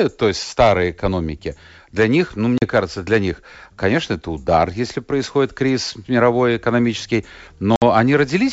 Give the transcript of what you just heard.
то есть старой экономики. Для них, ну, мне кажется, для них, конечно, это удар, если происходит кризис мировой экономический, но они родились